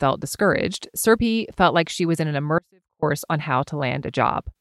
felt discouraged, Surbhi felt like she was in an immersive course on how to land a job.